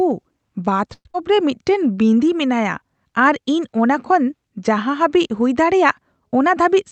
ᱳᱦ!, ᱵᱟᱛᱷᱴᱚᱵ ᱨᱮ ᱢᱤᱫᱴᱟᱝ ᱵᱤᱸᱫᱤ ᱢᱮᱱᱟᱭᱟ ᱟᱨ ᱤᱧ ᱚᱱᱟ ᱠᱷᱚᱱ ᱡᱟᱦᱟᱸ ᱦᱟᱹᱵᱤᱡ ᱦᱩᱭᱫᱟᱲᱮᱭᱟᱜ ᱚᱱᱟ ᱫᱷᱟᱹᱵᱤᱡ